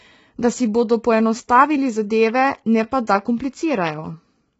Da si bodo poenostavili zadeve, ne pa da komplicirajo.